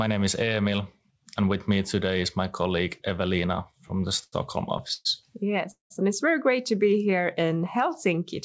My name is Emil, and with me today is my colleague Evelina from the Stockholm office. Yes, and it's very great to be here in Helsinki